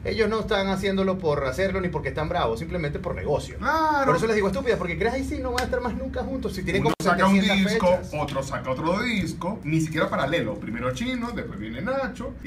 Ellos no están haciéndolo por hacerlo ni porque están bravos, simplemente por negocio. Por eso les digo estúpidas, porque creas ahí sí, no van a estar más nunca juntos. Si tienen Uno saca un disco, otro saca otro disco ni siquiera paralelo. Primero chino, después viene Nacho y